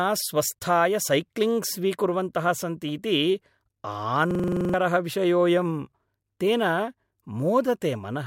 स्वस्थाय cycling स्वीकुर्वन्तः सन्तीति आनन्दकरः विषयोयम् तेन मोदते मनः।